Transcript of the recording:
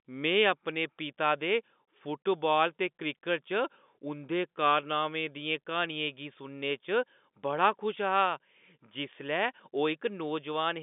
में अपने पिता दे फुटबाल ते क्रिकट च उंʼदे कारनामें दियें कहानियें गी सुनने च बड़ा खुश हा जिसलै ओह् इक नौजवान